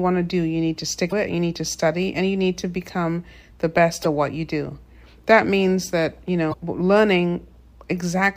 want to do, you need to stick it, you need to study, and you need to become the best at what you do that means that, you know, learning exactly